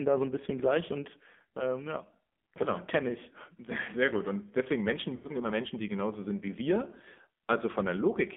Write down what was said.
da so ein bisschen gleich und ähm, ja, das genau. kenne ich. Sehr gut. Und deswegen Menschen mögen immer Menschen, die genauso sind wie wir. Also von der Logik